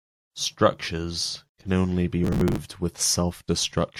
Structures can only be removed with self-destruction.